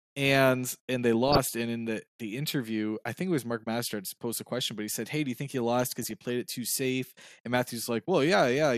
and and they lost and in the the interview i think it was mark masters posed a question but he said hey do you think you lost because you played it too safe and matthew's like well yeah yeah